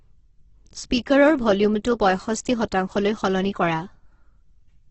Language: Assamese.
স্পিকাৰৰ ভ'ল্যুমটো পয়ষষ্ঠী শতাংশলৈ সলনি কৰা